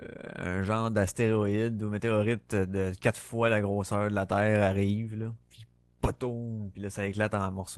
euh, genre d'astéroïde ou météorite de quatre fois la grosseur de la Terre arrive, là, puis poto! puis là, ça éclate en morceaux,